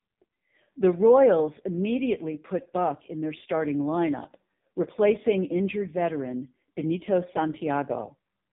The Royals immediately put Buck in their starting lineup, replacing injured veteran Benito Santiago.